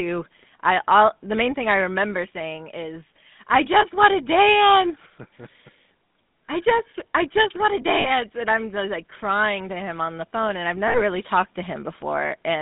to I all the main thing I remember saying is I just want to dance. I just I just want to dance and I'm like crying to him on the phone and I've never really talked to him before and